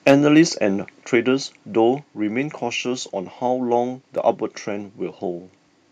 analysts and traders though remain cautious on how long the upward trend will hold